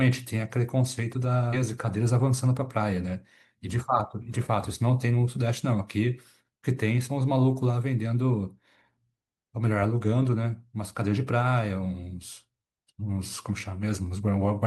realmente tem aquele conceito da, mesas e cadeiras avançando para a praia, né? E de fato, e de fato, isso não tem no Sudeste, não. Aqui o que tem são os malucos lá vendendo, ou melhor, alugando, né? Umas cadeiras de praia, uns. Uns, como chama mesmo? Uns